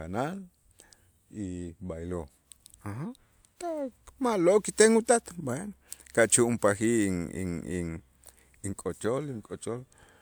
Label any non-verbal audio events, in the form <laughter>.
kijanal y b'aylo', <hesitation> tak ma'lo' kiten utat bueno, ka chu'unpajij in- in- in- ink'ochol, ink'ochol